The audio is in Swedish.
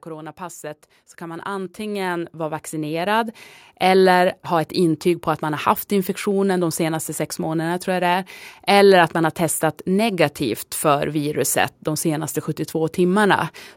coronapasset så kan man antingen vara vaccinerad eller ha ett intyg på att man har haft infektionen de senaste sex månaderna tror jag det är, eller att man har testat negativt för viruset de senaste 72 timmarna.